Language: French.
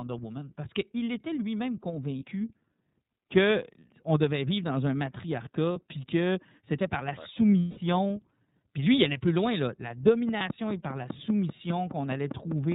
Wonder Woman, parce qu'il était lui-même convaincu que on devait vivre dans un matriarcat, puis que c'était par la soumission. Puis lui, il allait plus loin, là. la domination et par la soumission qu'on allait trouver